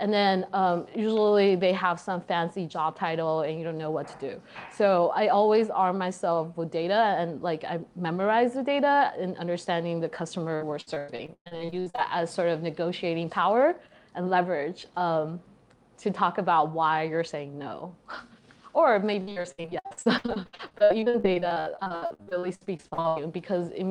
And then um, usually they have some fancy job title and you don't know what to do. So I always arm myself with data and like I memorize the data and understanding the customer we're serving. And I use that as sort of negotiating power and leverage um, to talk about why you're saying no. or maybe you're saying yes. but even data uh, really speaks volume because it